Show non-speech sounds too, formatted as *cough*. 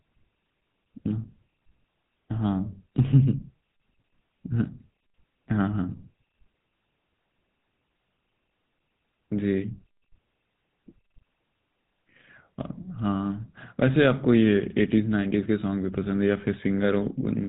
हाँ *laughs* हाँ हाँ जी हाँ वैसे आपको ये एटीज नाइन्टीज के सॉन्ग भी पसंद है या फिर सिंगर हो उनके